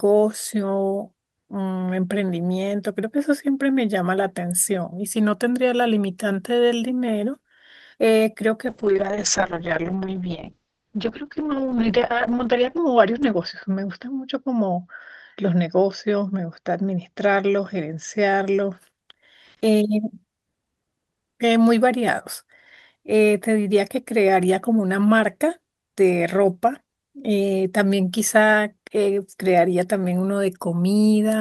negocio, un emprendimiento. Creo que eso siempre me llama la atención. Y si no tendría la limitante del dinero, Eh, creo que pudiera desarrollarlo muy bien. Yo creo que no, no iría, ah, montaría como varios negocios. Me gustan mucho como los negocios, me gusta administrarlos, gerenciarlos, eh, eh, muy variados. Eh, te diría que crearía como una marca de ropa. eh, también quizá eh, crearía también uno de comida,